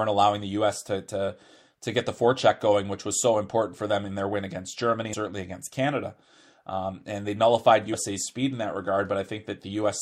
allowing the us to to to get the forecheck going which was so important for them in their win against germany certainly against canada um, and they nullified usa's speed in that regard but i think that the us